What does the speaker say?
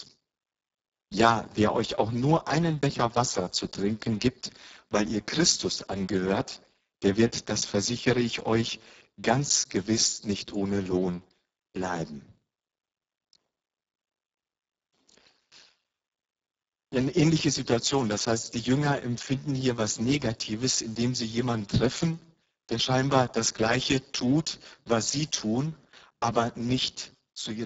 Ja, wer euch auch nur einen Becher Wasser zu trinken gibt, weil ihr Christus angehört, der wird, das versichere ich euch, ganz gewiss nicht ohne Lohn bleiben. eine ähnliche Situation. Das heißt, die Jünger empfinden hier was Negatives, indem sie jemanden treffen, der scheinbar das Gleiche tut, was sie tun, aber nicht zu ihrem